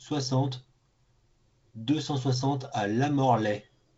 soixante, deux cent soixante à Lamorlaye